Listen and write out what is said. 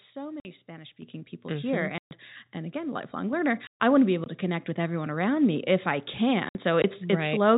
so many Spanish speaking people mm-hmm. here and and again, lifelong learner, I want to be able to connect with everyone around me if I can. So it's it's right. slow